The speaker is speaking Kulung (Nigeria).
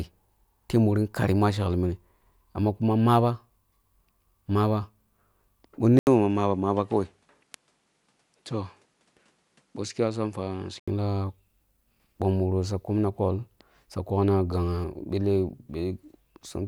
teb mureh nkani mini ma sheklini amma kuma maba maba, boh nebo ma maba, maba kawai. Toh, bosum kya sum ah fwa na swa ngyingla mum wuru kol swa kumma gagha belle